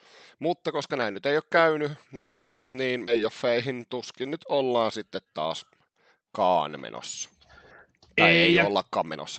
Mutta koska näin nyt ei ole käynyt, niin playoffeihin tuskin nyt ollaan sitten taas kaan menossa. Ei, tai ei ja... ollakaan menossa